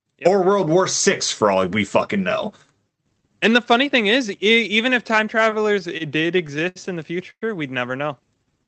Yep. Or World War Six, for all we fucking know. And the funny thing is, e- even if time travelers did exist in the future, we'd never know.